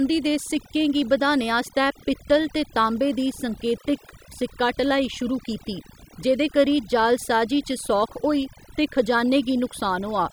चाँदी दे सिक्कें गी बधाने आस्तै पित्तल ते ताँबे दी संकेतिक सिक्का ढलाई शुरू कीती, जेह्‌‌‌दे करी जालसाजी च सौख होई ते खजाने गी नुकसान होआ।